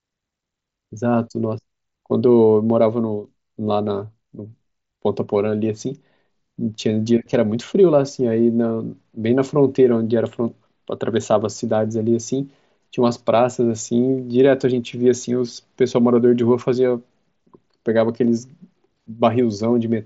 Exato, nossa. Quando eu morava no, lá na, no Ponta Porã ali, assim, E tinha dia que era muito frio lá, assim, aí na, bem na fronteira, onde era, fron- atravessava as cidades ali, assim, tinha umas praças, assim, direto a gente via, assim, os pessoal morador de rua fazia, pegava aqueles barrilzão de metal